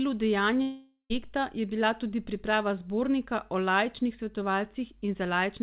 udejanjanja projekta je bila tudi priprava zbornika o laičnih svetovalcih in za laične